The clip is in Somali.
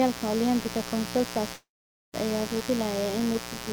Horyaalka Olombikada Conseslus Kipruto ayaa filayaa inuu ku